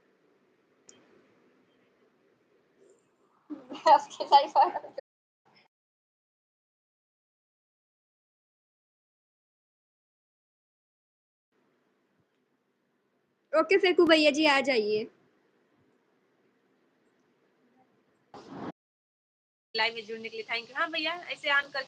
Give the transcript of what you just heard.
आपके लाइफ आ ओके फेकू भैया जी आ जाइए लाइव में जुड़ने के लिए थैंक यू हाँ भैया ऐसे ऑन करके